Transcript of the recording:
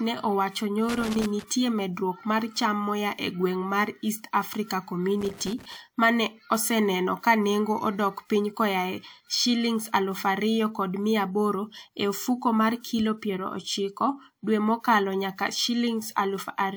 ne owacho nyoro ni nitie medruok mar cham moa e gweng' mar East Africa Community ma ne oseneno ka nengo odok piny koa e Sh2,800 e ofuko mar kilo 90 dwe mokalo nyaka Sh2,300